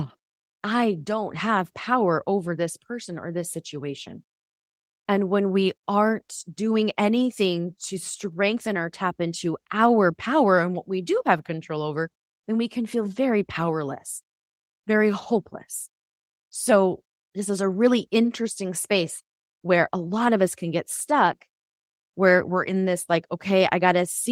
I don't have power over this person or this situation. And when we aren't doing anything to strengthen or tap into our power and what we do have control over, then we can feel very powerless, very hopeless. So, this is a really interesting space where a lot of us can get stuck, where we're in this like, okay, I got to see